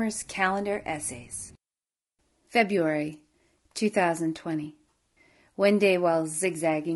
Calendar Essays. February 2020. One day while zigzagging